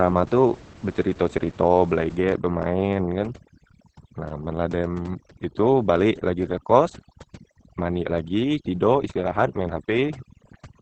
asrama tu becerito- cerito belegek bemaen kan, nah men la dem itu balek lagi ke kos, manik lagi tidok istirahat maen hp,